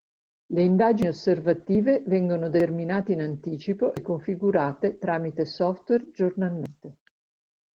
Le indagini osservative vengono determinate in anticipo e configurate tramite software giornalmente.